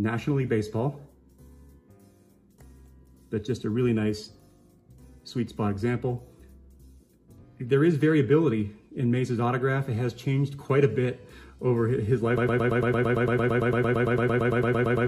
National League Baseball. That's just a really nice sweet spot example. There is variability in Mays' autograph. It has changed quite a bit over his